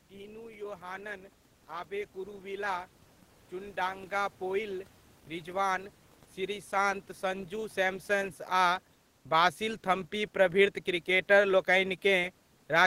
टीनू योहानन, आबे कुरुविला, चुंडांगापोइल रिज़वान, श्रीसांत, संजू सैम्सन आ बासिल थम्पी प्रभृत क्रिकेटरलोकनिकेँ